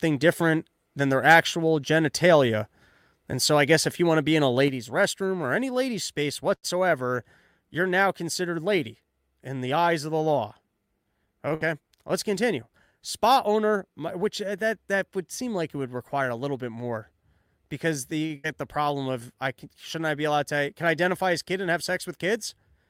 different than their actual genitalia. And so I guess if you want to be in a ladies' restroom or any ladies' space whatsoever, you're now considered lady in the eyes of the law. Okay, let's continue. Spa owner, which uh, that that would seem like it would require a little bit more because they get the problem of I can, shouldn't I be allowed to can I identify as kid and have sex with kids?